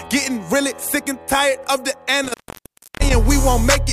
getting really sick and tired of the saying we won't make it,